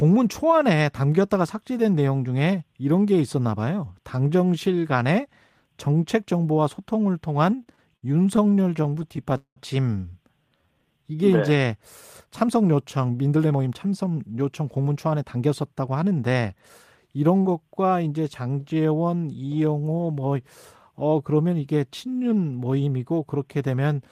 공문 초안에 담겼다가 삭제된 내용 중에 이런 게 있었나 봐요. 당정실 간의 정책 정보와 소통을 통한 윤석열 정부 뒷받침. 이게 네. 이제 참석 요청, 민들레 모임 참석 요청 공문 초안에 담겼었다고 하는데 이런 것과 이제 장재원, 이영호 뭐 어 그러면 이게 친윤 모임이고 그렇게 되면